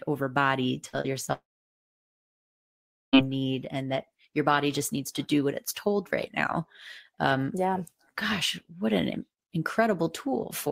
over body, tell yourself you need and that your body just needs to do what it's told right now. Um, yeah. Gosh, what an incredible tool